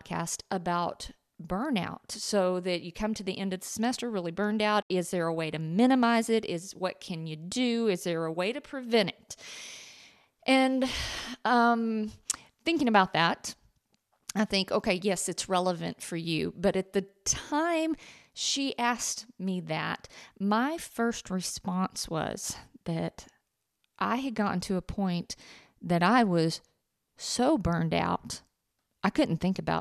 podcast about burnout so that you come to the end of the semester really burned out is there a way to minimize it is what can you do is there a way to prevent it and um, thinking about that I think, okay, yes, it's relevant for you. But at the time she asked me that, my first response was that I had gotten to a point that I was so burned out. I couldn't think about